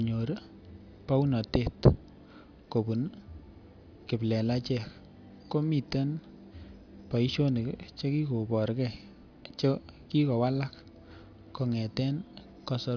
ikonor bounotet kobun kiplelechek komiten boishonik chekikoburgee chekikowalak kongeten kosorwek